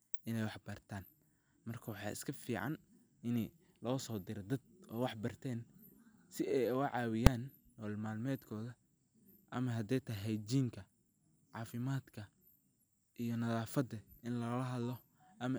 in ey wax bartan marka waxa iskafican ini oo losodiro dad oo wax barten si ey ogacawiyan nolol malmedkoda ma hadey tahay hygeine cafimadka iyo nadafada in lagalahadlo ama